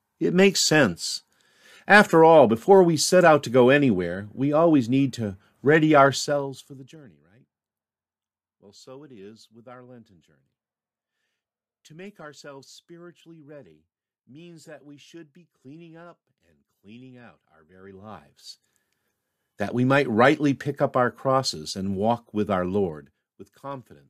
It makes sense after all, before we set out to go anywhere, we always need to ready ourselves for the journey, right? Well, so it is with our Lenten journey. To make ourselves spiritually ready means that we should be cleaning up and cleaning out our very lives, that we might rightly pick up our crosses and walk with our Lord with confidence